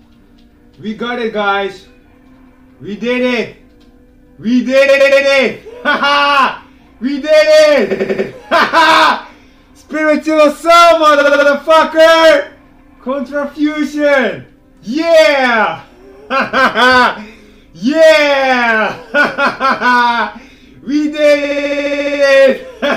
We got it, guys. We did it. We did it. Haha, We did it! Ha Spiritual soul, motherfucker! Contrafusion! Yeah! yeah! we did it!